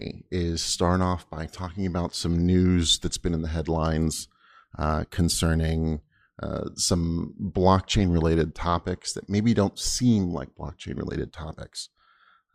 is start off by talking about some news that's been in the headlines uh, concerning uh, some blockchain related topics that maybe don't seem like blockchain related topics.